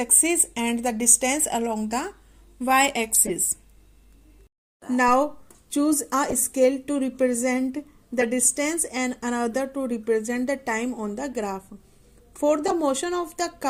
x-axis and the distance along the y-axis. Now choose a scale to represent the distance and another to represent the time on the graph. For the motion of the